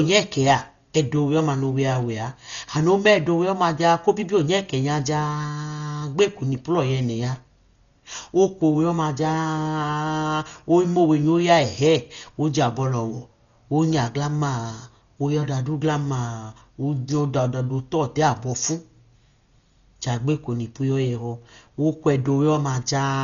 onyẹkẹ ẹowe ọma nowe wẹ a. Anọ mẹdọ owe kobibi onyẹkẹ nya ja-a gbeko nipu loya ẹnẹ ya, okwo owe ọma jaaa oyi mowe ny oya ẹhẹ ojalo, onya glam-ma, oya dadu glam-ma, oyọ da aboyinu totẹ abọ ọfu, ja gbeko nipyọ yo̱ ẹhọ, okwu ẹdọ owe oma